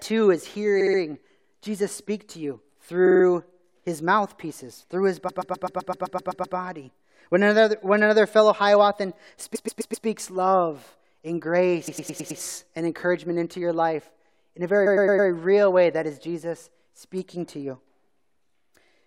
too is hearing Jesus speak to you through His mouthpieces, through His body. When another, when another fellow Hiawathan speaks love and grace and encouragement into your life in a very real way, that is Jesus speaking to you.